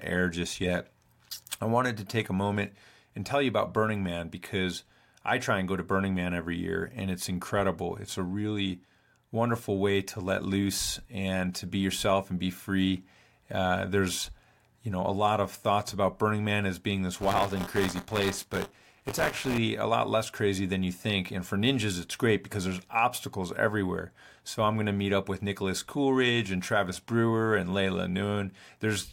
air just yet. I wanted to take a moment and tell you about Burning Man because I try and go to Burning Man every year, and it's incredible. It's a really wonderful way to let loose and to be yourself and be free. Uh, there's you know a lot of thoughts about Burning Man as being this wild and crazy place, but it's actually a lot less crazy than you think. And for ninjas, it's great because there's obstacles everywhere. So I'm going to meet up with Nicholas Coolridge and Travis Brewer and Layla Noon. There's